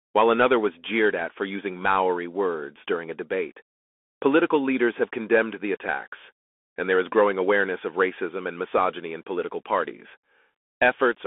while another was jeered at for using Maori words during a debate. Political leaders have condemned the attacks, and there is growing awareness of racism and misogyny in political parties. Efforts